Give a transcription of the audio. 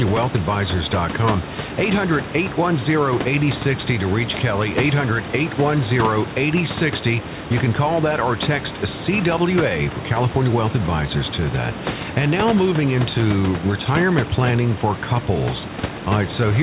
CaliforniaWealthAdvisors.com. 800 810 8060 to reach Kelley. 800 810 8060. You can call that or text CWA for California Wealth Advisors to that. And now moving into retirement planning for couples. All right, so